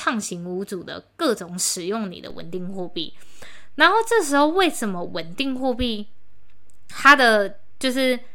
畅行无阻的各种使用你的稳定货币，然后这时候为什么稳定货币它的就是